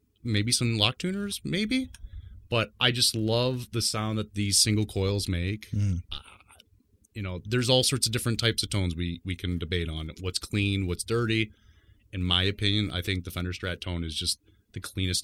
Maybe some lock tuners, maybe, but I just love the sound that these single coils make. Mm. Uh, you know, there's all sorts of different types of tones we we can debate on what's clean, what's dirty. In my opinion, I think the Fender Strat tone is just the cleanest